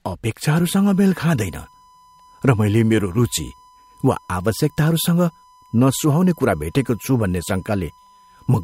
अपेक्षाहरूसँग मेल खाँदैन, र मैले मेरो रुचि वा आवश्यकताहरूसँग नसुहाउने कुरा भेटेको छु भन्ने शङ्काले म